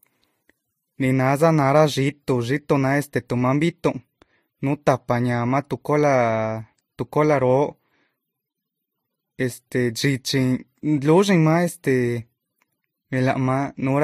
nin náhdza nára xiitu, xiitu náha este tuhu maan bi´tuhn núhu tahpa ñáhamah tu cola ró, este dxíchin luhudxínmah este. lac mah núhurah